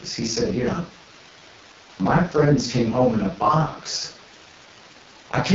He said, you know, my friends came home in a box. I can't